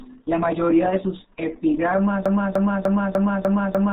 La mayoría de sus epigramas